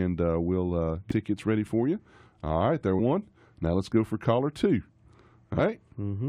and uh, we'll uh, tickets ready for you. All right, there was one. Now let's go for caller two. All right, mm-hmm.